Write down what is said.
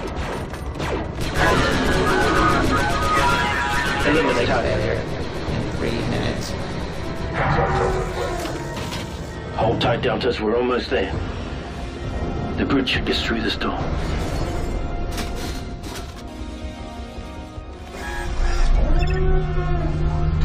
out of in three minutes. Hold tight, Deltas. We're almost there. The bridge should be just through this door.